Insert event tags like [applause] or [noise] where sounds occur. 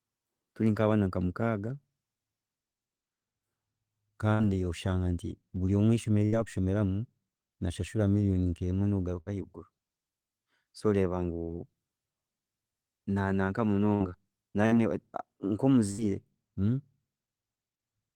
turi nk'abaana nka mukaaga kandi oshanga nti buri omwe ishomero eri arikushomeramu nashashura million nka emwe nokugaruka ahiguru, so oreeba ngu nanaanka munonga, naaba ayine nkomuziire [hesitation] oreeba ngu